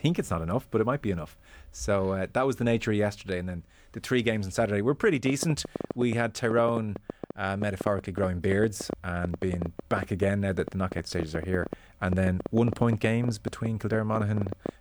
think it's not enough, but it might be enough. So uh, that was the nature of yesterday, and then the three games on Saturday were pretty decent. We had Tyrone uh, metaphorically growing beards and being back again now that the knockout stages are here, and then one point games between Kildare Monaghan